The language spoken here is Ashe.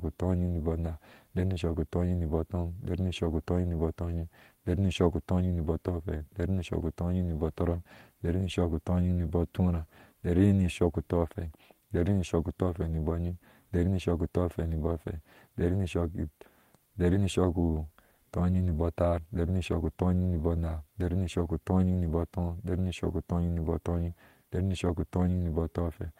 shukutɔnyiŋ nibɔɔ ana, dari ni shukutɔnyiŋ nibɔɔ atɔɔ, dari nushuku tonyiŋ nibɔ tóyiŋ, dari nushukutɔyin nibɔɔ tɔfei, dari ni shukutɔnyiŋ nibɔɔ tɔrɔ, dari ni shukifei nibɔɔtura, dari nu shukutɔfei dari nutɔfei nibɔɔ nyiŋ, dari ni tɔfei nibɔɔ afei, dari ni shukutɔyin nibɔɔ atar, dari nu shukutɔyiŋ nibɔɔ anar, dari nu shuktɔyiŋ nibɔɔ atɔɔ, dari nu shu toniŋ niboɔ atɔnyiŋ, dari ni shukutɔyin nibɔɔ tofei,